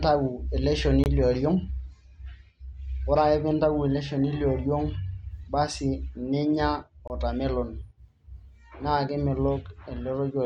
nintau ele shoni lioriong ore ake piintau ele shoni lioriong basi ninya watermelon naa kemelok ele toki